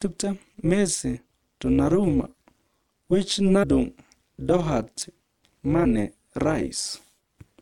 Messi, Donnarumma, Wijnaldum, Doherty, Mane, Rice